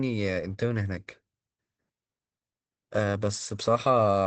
آه، انترن هناك آه بس بصراحة